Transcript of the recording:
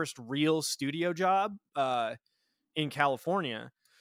real studio job uh, in california